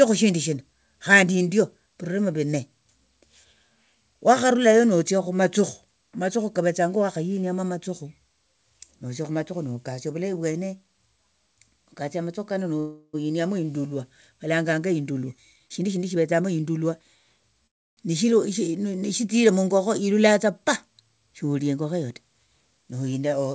khushindi shino khandi endio virulemo vine wakharulayo notsi khumathukhu mathukhu kavetsanga wakhahiniamo amathukhu notsia khumathukhu nokasia ovulayi vwene nokasia amathukhu kano nohiniamo indulwa valanganga indulwa shindu shindi shivetsamo indulwa nishitsire mungokho ilulatsa pa sholia ingokho eyo ta